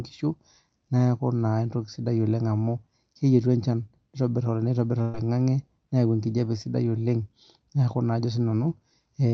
nkishu. neekh entoki sidai oleng amu kikiti enchan, kitobir oloingang'e. neyau enkijiape sidai oleng. amu ajo naa sii nanu